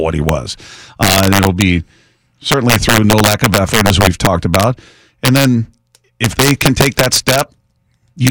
what he was. Uh, and it'll be certainly through no lack of effort, as we've talked about. And then if they can take that step, you